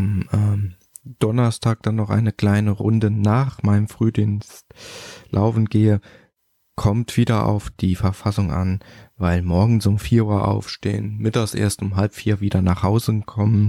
am ähm, Donnerstag dann noch eine kleine Runde nach meinem Frühdienst laufen gehe. Kommt wieder auf die Verfassung an, weil morgens um vier Uhr aufstehen, mittags erst um halb vier wieder nach Hause kommen